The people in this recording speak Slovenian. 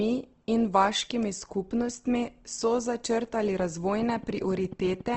in vaškimi skupnostmi so začrtali razvojne prioritete